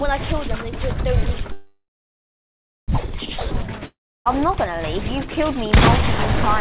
when I kill them, they just don't leave. It's just someone. I'm not gonna leave. You've killed me multiple times